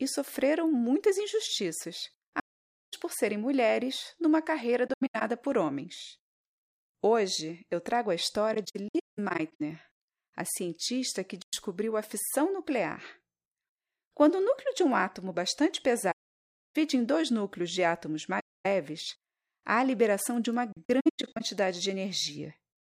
e sofreram muitas injustiças, por serem mulheres numa carreira dominada por homens. Hoje eu trago a história de Liz Meitner, a cientista que descobriu a fissão nuclear. Quando o núcleo de um átomo bastante pesado divide em dois núcleos de átomos mais leves, há a liberação de uma grande quantidade de energia,